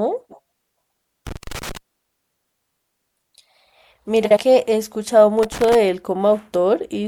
Mira que he escuchado mucho de él como autor y